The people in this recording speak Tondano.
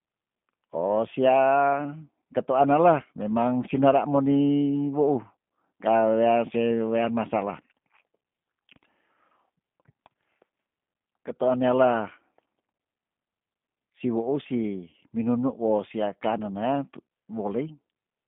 Oh sia ketuanela memang si nera mo nei weu kaa wea se wean masalah ketea neala siwou si minunu woo sia kanen nea tu wolei